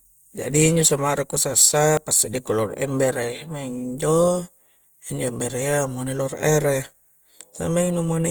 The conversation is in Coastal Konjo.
Jadi injo samang arakko sassa passadia ko rolo embere maing injo, injo emberea mone rolo ere samang maingi nu monei